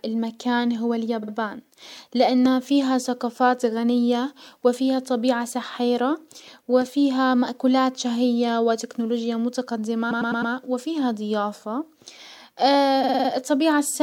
المكان هو اليابان، لان فيها سقافات غنية وفيها طبيعة سحارة وفيها مأكولات شهية وتكنولوجيا متقدمة وفيها ضيافة. الطبيعة